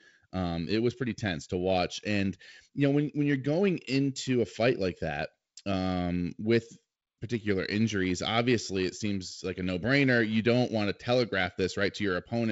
Um, it was pretty tense to watch. And you know, when when you're going into a fight like that um, with particular injuries, obviously it seems like a no brainer. You don't want to telegraph this right to your opponent